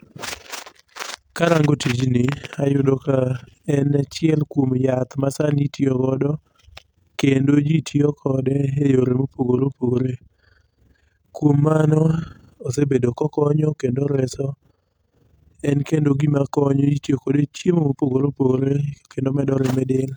Karango tijni, ayudo ka en achiel kuom yath masani itiyo godo. Kendo ji tiyo kode eyore mopogore opogore. Kuom mano, osebedo kokonyo, kendo oreso. En kendo gima konyo, itiyo kode e chiemo mopogore opogore kendo omedo remo edel.